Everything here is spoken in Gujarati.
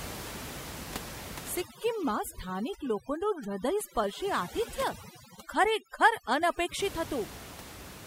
સિક્કિમમાં સ્થાનિક લોકોનું હૃદયસ્પર્શી આતિથ્ય ખરેખર અનપેક્ષિત હતું.